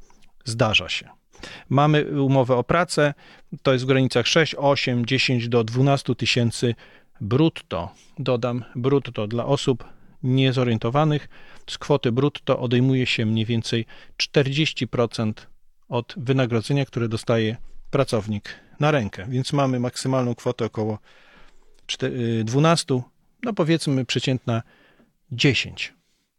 zdarza się. Mamy umowę o pracę, to jest w granicach 6, 8, 10 do 12 tysięcy brutto. Dodam brutto dla osób niezorientowanych z kwoty brutto odejmuje się mniej więcej 40% od wynagrodzenia, które dostaje pracownik na rękę. Więc mamy maksymalną kwotę około 12, y, no powiedzmy przeciętna 10.